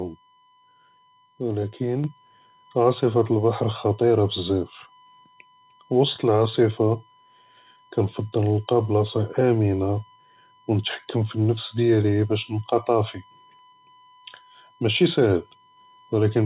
וְלָקִין עָאסִפַּת אֶלְבַּחְר חַ'טִירָה בְּזַאף וְסַט אֶלְעָאסִפַּה כַּאנְפַדֶּל נְלְקָא בְּלַאסַה אָמְנַה וְנְתַחְתּוֹם פַּאנְנַפְס דִּיַאלִי בַּאש נִבְקִי טַאףִי, מַאשִי סַאהְל וְלָקִין